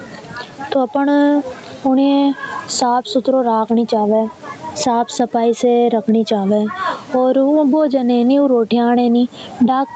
तो अपन ये भोजन न साफ सफाई से रखना चाव। ओर रोटियां ने डाक